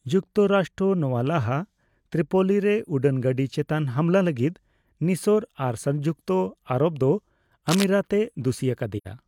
ᱡᱩᱠᱛᱚᱨᱟᱥᱴᱨᱚ ᱱᱚᱣᱟ ᱞᱟᱦᱟ ᱛᱨᱤᱯᱳᱞᱤ ᱨᱮ ᱩᱰᱟᱹᱱ ᱜᱟᱹᱰᱤ ᱪᱮᱛᱟᱱ ᱦᱟᱢᱞᱟ ᱞᱟᱹᱜᱤᱫ ᱢᱤᱥᱚᱨ ᱟᱨ ᱥᱚᱝᱡᱩᱠᱛᱚ ᱟᱨᱚᱵᱽ ᱫᱚ ᱟᱢᱤᱨᱟᱛ ᱮ ᱫᱩᱥᱤ ᱟᱠᱟᱫᱮᱭᱟ ᱾